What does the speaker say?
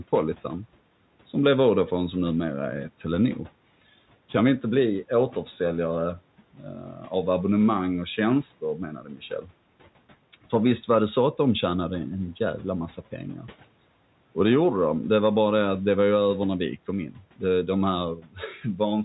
Europolitan. Som blev Vodafone som numera är Telenor. Kan vi inte bli återförsäljare av abonnemang och tjänster, menade Michel. För visst var det så att de tjänade en jävla massa pengar. Och det gjorde de. Det var bara det att det var ju över när vi kom in. De här